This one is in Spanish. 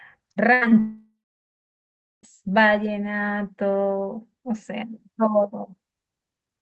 rancheras, vallenato, o sea, todo.